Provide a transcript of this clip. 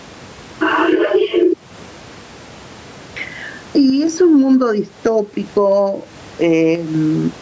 Y es un mundo distópico, eh, en